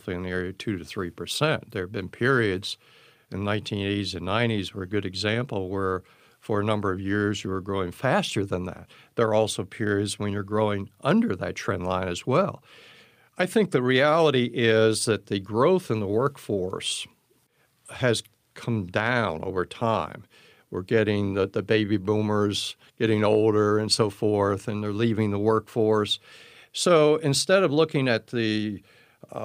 in the area of 2 to 3 percent. There have been periods in the 1980s and 90s were a good example where for a number of years you were growing faster than that. There are also periods when you're growing under that trend line as well. I think the reality is that the growth in the workforce has come down over time. We're getting the, the baby boomers getting older and so forth, and they're leaving the workforce. So instead of looking at the